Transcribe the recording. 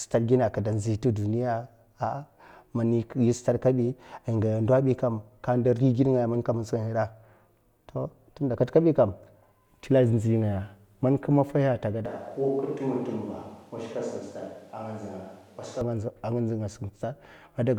stad a’ ka nzi te duniya in ngaya ndo bi kam kade rigid ngaya man ka mits ngaje man ka mits kda to tunda kat kabi slila nzi ngaya man ka maffahi a’ legad kam ko ba washka a’ nga nzi nga, nga de draw ko katamtam ndobi nga de go